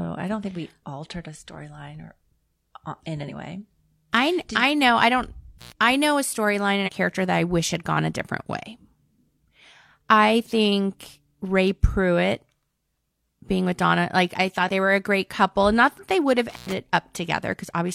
I don't think we altered a storyline or uh, in any way. I I know I don't I know a storyline and a character that I wish had gone a different way. I think Ray Pruitt being with Donna, like I thought they were a great couple. Not that they would have ended up together, because obviously